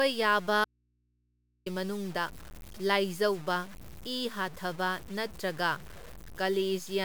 ꯌꯥꯕ ꯃꯅꯨꯡꯗ, ꯂꯥꯢꯖꯧꯕ, ꯏ ꯍꯥꯊꯕ ꯅꯠꯇ꯭ꯔꯒ ꯀꯂꯦꯖ꯭ꯌꯟ